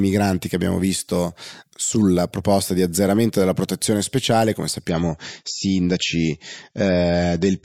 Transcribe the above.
migranti che abbiamo visto sulla proposta di azzeramento della protezione speciale, come sappiamo sindaci eh, del